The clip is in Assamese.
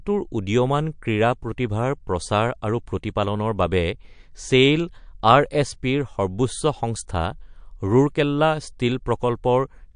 উদীয়মান ক্ৰীড়া প্ৰতিভাৰ প্ৰচাৰ আৰু প্ৰতিপালনৰ বাবে চেইল, আৰ.এছ.পি.ৰ সৰ্বোচ্চ সংস্থা ৰাউৰকেলা ষ্টীল প্ৰকল্পৰ